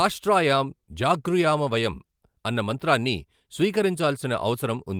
రాష్ట్రాయాం జాగృయామ వయం అన్న మంత్రాన్ని స్వీకరించాల్సిన అవసరం